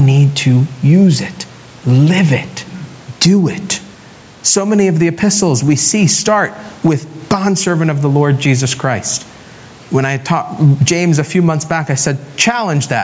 need to use it, live it, do it. So many of the epistles we see start with bondservant of the Lord Jesus Christ. When I taught James a few months back, I said, challenge that.